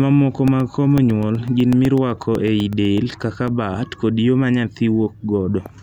mamoko mag komo nyuol gin miruako ei del kaka bat kod yoo ma nyathi wuok godo.